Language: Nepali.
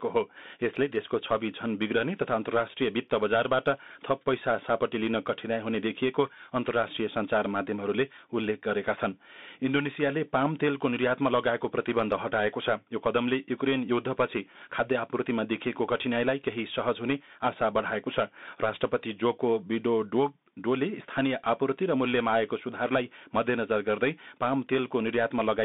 हो यसले देशको छवि झन बिग्रने तथा अन्तर्राष्ट्रिय वित्त बजारबाट थप पैसा सापट्टि लिन कठिनाई हुने देखिएको अन्तर्राष्ट्रिय सञ्चार माध्यमहरूले उल्लेख गरेका छन् इन्डोनेसियाले पाम तेलको निर्यातमा लगाएको प्रतिबन्ध हटाएको छ यो कदमले युक्रेन युद्धपछि खाद्य आपूर्तिमा देखिएको कठिनाईलाई केही सहज हुने आशा बढाएको छ राष्ट्रपति जोको बिडो डो डोले स्थानीय आपूर्ति र मूल्यमा आएको सुधारलाई मध्यनजर गर्दै पाम तेलको निर्यातमा लगाइएको